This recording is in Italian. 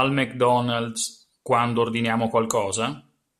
al McDonald's quando ordiniamo qualcosa?